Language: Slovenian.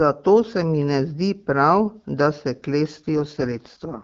Zato se mi ne zdi prav, da se klestijo sredstva.